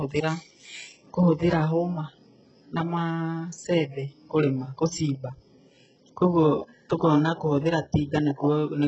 marahũthĩra kũhũthĩra hũũma na macembe kũrĩma, gũcimba, kwoguo tũkona kũhũthĩra tinga